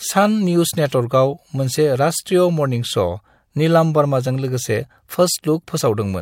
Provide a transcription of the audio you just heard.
सान निउज नेटवर्कआव मोनसे राष्ट्रीय मर्निं श' नीलम बार्माजों लोगसे फार्स्ट लुक फोसावदोंमोन।